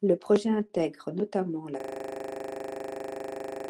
Le projet intègre notamment la